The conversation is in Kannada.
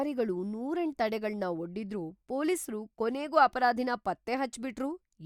ಪುಢಾರಿಗಳು ನೂರೆಂಟ್‌ ತಡೆಗಳ್ನ್‌ ಒಡ್ಡಿದ್ರೂ ಪೊಲೀಸ್ರು‌ ಕೊನೆಗೂ ಅಪರಾಧಿನ ಪತ್ತೇ ಹಚ್ಚೇಬಿಟ್ರು..